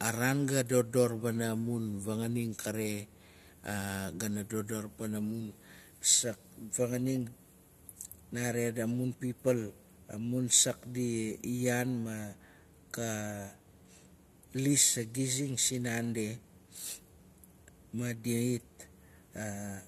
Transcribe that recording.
A raan ga dodor wana mun fanganing kare. gana dodor wana mun sak fanganing. nare amun pipal. amun sak di yaan ma ka lis agizing sin naandi ma dit